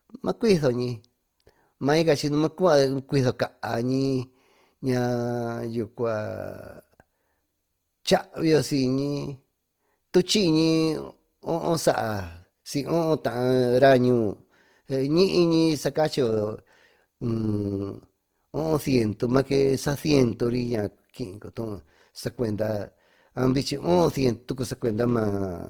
Macuiso ñaañaa mayo cua chaviyo siyñi tuchi yñi oho san o hotarra ñuú ñiyñi sacachiyo oo ochocientos mate sa siento rinakiyñi sacuenda ohociento tocu sacuenda naa